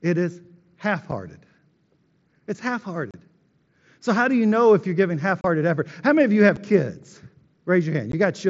it is half hearted. It's half hearted. So, how do you know if you're giving half hearted effort? How many of you have kids? Raise your hand. You got